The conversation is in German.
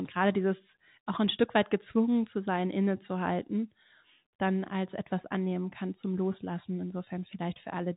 und gerade dieses auch ein Stück weit gezwungen zu sein, innezuhalten dann als etwas annehmen kann zum Loslassen. Insofern vielleicht für alle,